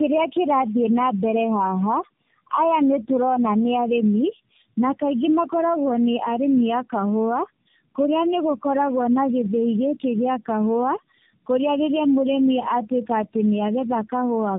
kĩrĩa kĩrathiĩ nambere haha, aya nĩtũrona nĩ arĩmi, na kaingĩ makoragwo nĩ arĩmi a kahũa, kũrĩa nĩgũkoragwo na gĩthĩi gĩkĩ gĩa kahũa, kũrĩa rĩrĩa mũrĩmi atuĩka atĩ nĩagetha kahũa